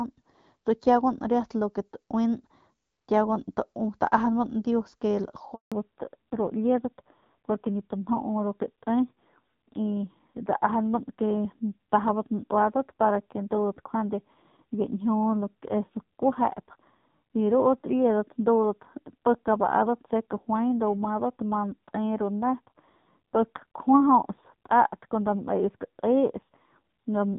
ntuns kiagun lo ke tauin kiaugun taajaunban dius ke lajuadbat ru liedat porque nip nju lo ke te y taajanban ke lantajabat nuadat para ke ndudat njuande gañjiu lo ke es kuejep y rudat liedat ndudat pik abadat se kajuay ndudat amadat pik te ru nep pik kjuajauts tat biu nme skatis biu